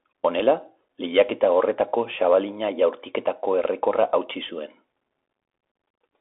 Honela, lehiaketa horretako xabalina jaurtiketako errekorra hautsi zuen.